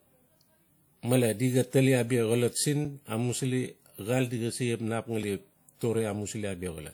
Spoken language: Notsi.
male di ga tali abia xolot siin amusili xaal di se xap nap ngali tore amusili abia xolot.